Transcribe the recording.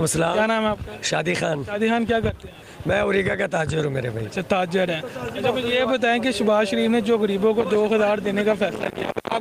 क्या नाम है आपका शादी खान शादी खान क्या करते हैं मैं उरीगा का ताजर हूँ मेरे भाई अच्छा ताजर है अच्छा मुझे ये बताएं कि शबाज शरीफ ने जो गरीबों को दो हज़ार देने का फैसला किया